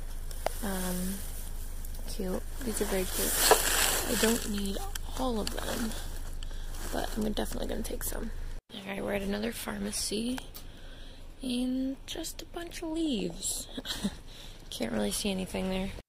Um, cute. These are very cute. I don't need all of them, but I'm definitely going to take some. Alright, we're at another pharmacy and just a bunch of leaves. Can't really see anything there.